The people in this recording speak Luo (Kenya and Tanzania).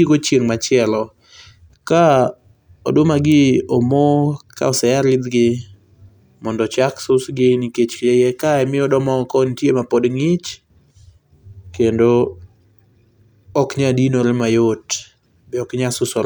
chieng' machielo . Ka oduma gi omoo ka osea ridhgi mondo ochak susgi nikech iye kae ema iyudo moko mapod ngich kendo ok nyal dinore mayot bende ok nyal susore